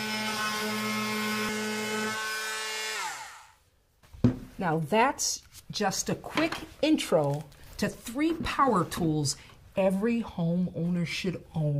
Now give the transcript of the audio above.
Now that's just a quick intro to three power tools every homeowner should own.